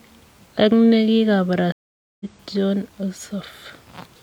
Ak ne ki kabarastaindet Jon Ossoff.